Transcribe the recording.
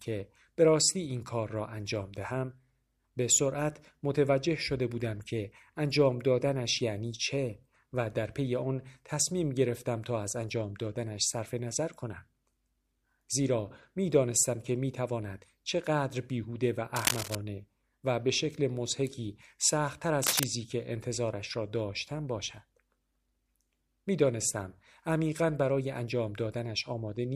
که به راستی این کار را انجام دهم به سرعت متوجه شده بودم که انجام دادنش یعنی چه و در پی آن تصمیم گرفتم تا از انجام دادنش صرف نظر کنم. زیرا میدانستم که میتواند چقدر بیهوده و احمقانه و به شکل مزهکی سختتر از چیزی که انتظارش را داشتم باشد. میدانستم عمیقا برای انجام دادنش آماده